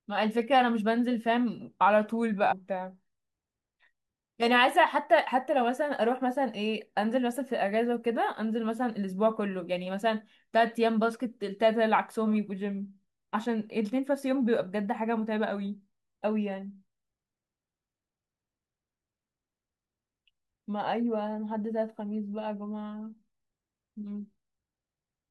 ما الفكرة أنا مش بنزل فاهم على طول بقى وبتاع يعني عايزه حتى حتى لو مثلا اروح مثلا ايه انزل مثلا في الاجازه وكده انزل مثلا الاسبوع كله يعني مثلا تلات ايام باسكت التلاته العكسهم يبقوا جيم عشان الاتنين في نفس اليوم بيبقى بجد حاجه متعبه قوي قوي يعني ما ايوه لحد تلات خميس بقى يا جماعه مم.